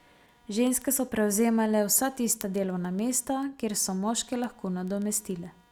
Ženske so prevzemale vsa tista delovna mesta, kjer so moške lahko nadomestile.